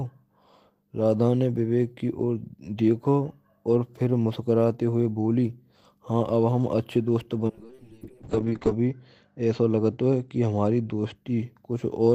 radha ne vivek ki or dekho aur fir muskurate hue boli han ab ham acchi dost ban gaye. Lekin kabhi kabhi aisa lagto ki hamari dosti kuch aur